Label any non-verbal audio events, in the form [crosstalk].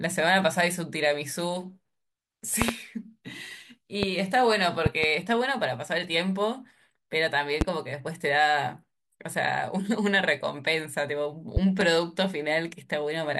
La semana pasada hice un tiramisú. [laughs] Sí. Y está bueno porque está bueno para pasar el tiempo, pero también como que después te da, o sea, [laughs] un- una recompensa, tipo un producto final que está bueno